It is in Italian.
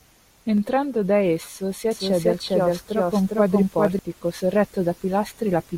Entrando da esso si accede al chiostro con quadriportico sorretto da pilastri